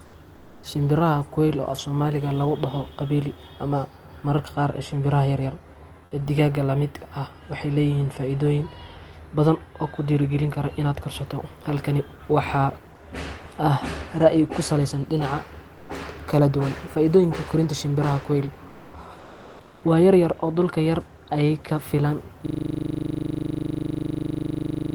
Shimbiraha quailka oo af Soomaali lagu dhaho kabili ama mararka qaar "shinbiraha yaryar ee digaagga la midka ah" waxay leeyihiin faa'iidooyin badan oo ku dhiirrigelin kara in la korsado. Halkan waxaa ah rayi ku saleysan dhinacyo kala duwan:aa’iidooyinka Korinta Shimbiraha Quail:Waa Yaryar oo Dhulka Yar Ayay Kaga Filan